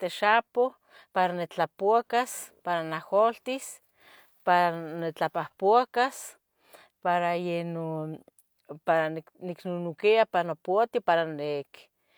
xapoh para nitlapocas para naholtis, para nitlopohpacas para yenon nicpia para noponti para